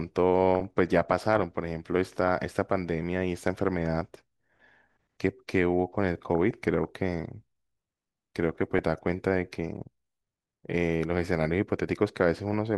pronto pues ya pasaron. Por ejemplo, esta, esta pandemia y esta enfermedad que, que hubo con el COVID, creo que, creo que pues da cuenta de que eh, los escenarios hipotéticos que a veces uno se,